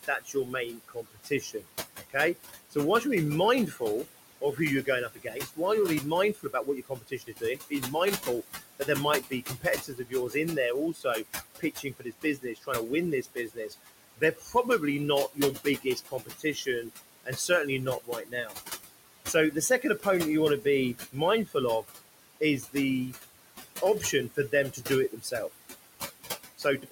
that's your main competition. Okay, so why should be mindful of who you're going up against. While you want to be mindful about what your competition is doing, being mindful that there might be competitors of yours in there also pitching for this business, trying to win this business, they're probably not your biggest competition and certainly not right now. So the second opponent you want to be mindful of is the option for them to do it themselves. So,